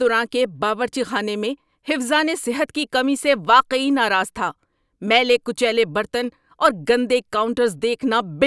کے باورچی خانے میں حفظان صحت کی کمی سے واقعی ناراض تھا۔ میلے کچیلے برتن اور گندے کاؤنٹرز دیکھنا